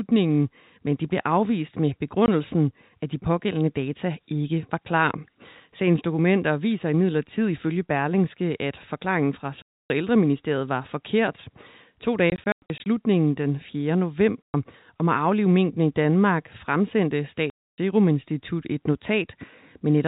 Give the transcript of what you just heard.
beslutningen, men de blev afvist med begrundelsen, at de pågældende data ikke var klar. Sagens dokumenter viser imidlertid ifølge Berlingske, at forklaringen fra Sundheds- og Ældreministeriet var forkert. To dage før beslutningen den 4. november om at aflive minkene i Danmark fremsendte Statens Serum Institut et notat med netop